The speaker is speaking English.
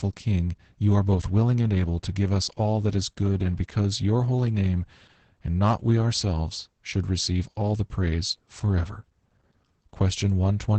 King, you are both willing and able to give us all that is good, and because your holy name, and not we ourselves, should receive all the praise forever. Question